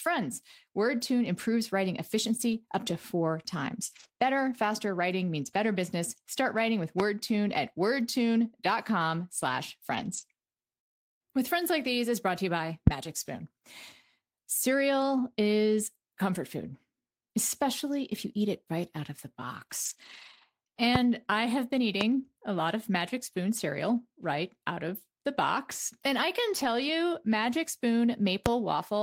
friends. WordTune improves writing efficiency up to four times. Better, faster writing means better business. Start writing with WordTune at wordtune.com slash friends. With Friends Like These is brought to you by Magic Spoon. Cereal is comfort food, especially if you eat it right out of the box. And I have been eating a lot of Magic Spoon cereal right out of the box. And I can tell you, Magic Spoon maple waffle